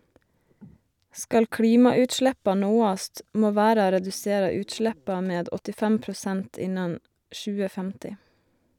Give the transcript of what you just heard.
Skal klimautsleppa nåast, må verda redusera utsleppa med 85 prosent innan 2050.